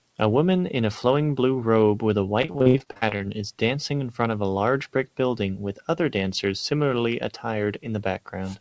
A woman in a flowing blue robe with a white wave pattern is dancing in front of a large brick building with other dancers similarly attired in the background